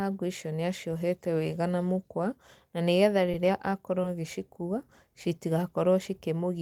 ngũ icio nĩ aciohete wega na mũkwa, na nĩgetha rĩrĩa akorwo agĩcikuwa, citigakorwo ikĩmũgiya